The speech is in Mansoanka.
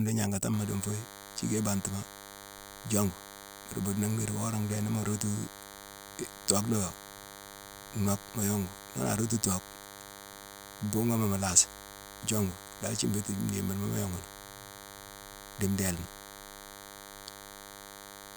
rundu gnankatamma di nfuye, thiické ibantima jongu, mbuuru buudena nnhéérine. Wora ndééne ni runtu-i-tokh la yoo, nock mu yongu. Ni naa rootu tokh, buugoma mu laasi jongu nlhaa thiibatine; ndiibilema mu yongu nangh, di ndéélema